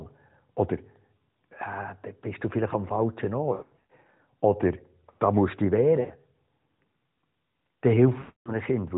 oder äh, da bist du vielleicht am falschen Ort, oder da musst du dich wehren, dann hilft einem Kind,